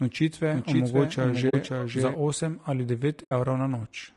Nočitve omogočajo že za osem ali devet evrov na noč.